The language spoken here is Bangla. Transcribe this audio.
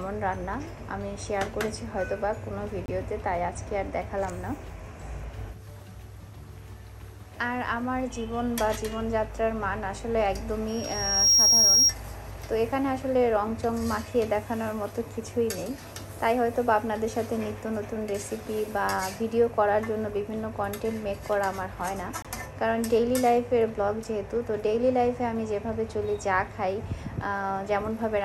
রান্না আমি শেয়ার করেছি হয়তো বা কোনো ভিডিওতে তাই আজকে আর দেখালাম না আর আমার জীবন বা জীবনযাত্রার মান আসলে একদমই সাধারণ তো এখানে আসলে রংচং মাখিয়ে দেখানোর মতো কিছুই নেই তাই হয়তো বা আপনাদের সাথে নিত্য নতুন রেসিপি বা ভিডিও করার জন্য বিভিন্ন কন্টেন্ট মেক করা আমার হয় না কারণ ডেইলি লাইফের ব্লগ যেহেতু তো ডেইলি লাইফে আমি যেভাবে চলি যা খাই যেমনভাবে